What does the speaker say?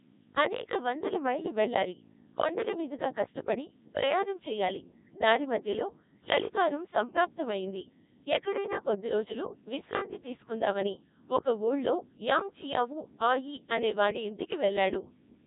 అనేకవందల మైళ్ళు వెళ్ళాలి, కొండల మీదుగా కష్టపడి, ప్రయాణం చేయాలి, దారిమధ్యలో, చలికాలం సంప్రాప్తమయింది, ఎక్కడైనా కొద్దిరోజులు, విశ్రాంతి తీసుకుందామని, ఒక ఊళ్ళో, యాంగ్ చియావూ, ఆయీ, అనేవాడి ఇంటికి వెళ్లాడు.